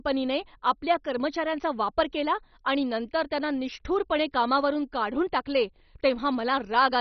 कंपनीने आपल्या कर्मचाऱ्यांचा वापर केला आणि नंतर त्यांना निष्ठुरपणे कामावरून काढून टाकले तेव्हा मला राग